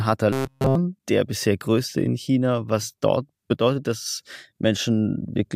harter Lockdown, der bisher größte in China, was dort bedeutet, dass Menschen wirklich